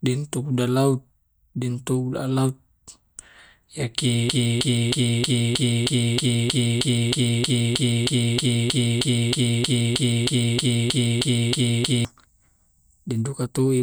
intu kuda laut, intu bulan laut. Yakie intu